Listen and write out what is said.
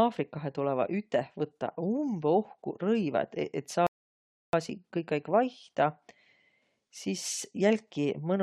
Lõun-Afrikahe tulõvaq üteh võttaq umbõ ohkuq rõivaq, et saasiq kõik aig vaihtaq. Sis jälki